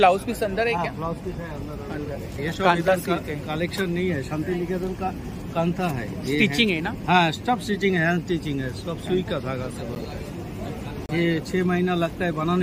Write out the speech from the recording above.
blouse piece अंदर है हाँ, क्या ब्लाउज पीस है अंदर अंदर ये कलेक्शन नहीं है शांति निकेतन का कंथा है स्टिचिंग है ना हाँ स्टॉप स्टिचिंग है स्टिचिंग है स्टॉप सुई का धागा से बनता है ये छह महीना लगता है बनाने